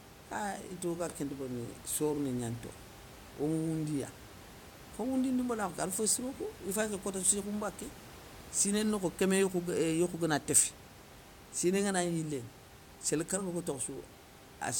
Kha ito ga kén ndébérini sorouni gnantoye, ome woundi ya, kho woundindi mbalakhou ké ar fo siro kou, ifay ké kotassou yékhou mbaké, siné nokho kémé yokhou gue yokhou gana téfi, siné ngana gni yiléné séli kargo ga tokhe sou, assiro,